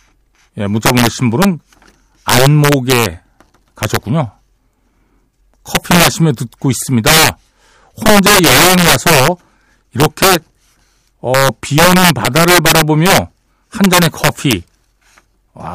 예, 문자 보내신 분은 안목에 가셨군요. 커피 마시며 듣고 있습니다. 혼자 여행 와서 이렇게 어, 비 오는 바다를 바라보며 한 잔의 커피. 와,